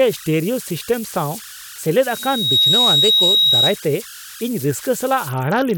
ᱨᱮᱭᱟᱜ stereo system ᱥᱟᱶ ᱥᱮᱞᱮᱫ ᱟᱠᱟᱱ ᱵᱤᱪᱷᱱᱟᱹᱣᱟᱱ ᱟᱸᱫᱮ ᱠᱚ ᱫᱟᱨᱟᱭᱛᱮ ᱤᱧ ᱨᱟᱹᱥᱠᱟᱹ ᱥᱟᱞᱟᱜ ᱦᱟᱦᱟᱲᱟᱜ